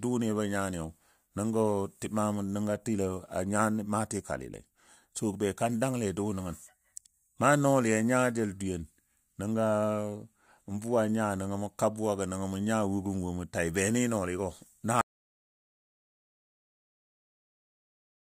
dʊʊni ba nyani nəngɔ tilo ma tikalile, so bekan dangle dʊʊni nəngən, naa nɔɔli a nya jəl dweyen nəngo n buwa nya nəngɔ mu ka buwagɔ nəngo mu nya wukumi mun tai be ni nɔɔligo na